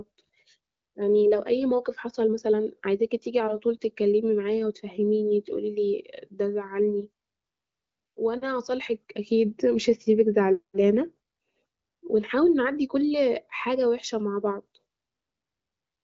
يعني لو اي موقف حصل مثلا عايزاكي تيجي على طول تتكلمي معايا وتفهميني تقولي لي ده زعلني وانا هصالحك اكيد مش هسيبك زعلانه ونحاول نعدي كل حاجه وحشه مع بعض